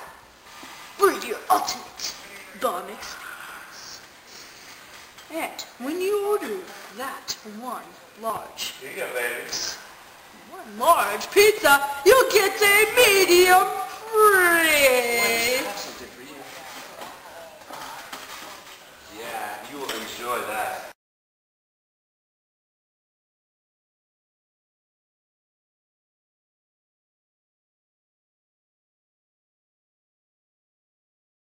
Bring your ultimate bum experience. And when you order that one large... One large pizza, you'll get yeah, you will enjoy that.